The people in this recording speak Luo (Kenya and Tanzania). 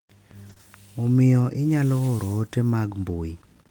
Omiyo inyalo oro ote mag mbui,